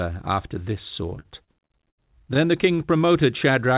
after this sort. Then the king promoted Shadrach,